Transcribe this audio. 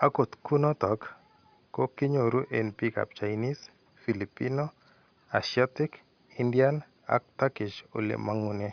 Akot kunotok, ko kinyoru eng' biikap Chinese, Filipino, Asiatic Indian ak Turkish ole mang'une.